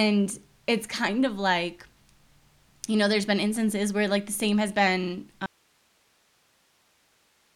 and it's kind of like you know, there's been instances where like the same has been